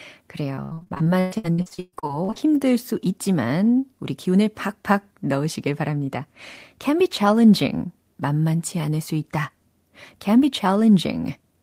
그래요. 만만치 않을 수 있고 힘들 수 있지만 우리 기운을 팍팍 넣으시길 바랍니다. can be challenging. 만만치 않을 수 있다. can be challenging.